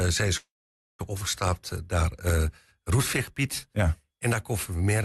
zijn ze overgestapt naar uh, Piet. Ja. En daar conformeren